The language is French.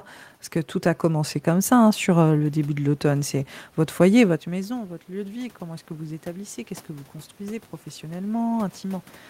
Parce que tout a commencé comme ça hein, sur euh, le début de l'automne. C'est votre foyer, votre maison, votre lieu de vie, comment est-ce que vous établissez, qu'est-ce que vous construisez professionnellement, intimement.